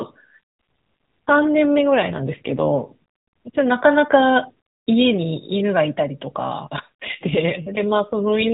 う3年目ぐらいなんですけど、一応なかなか家に犬がいたりとか して、で、まあその犬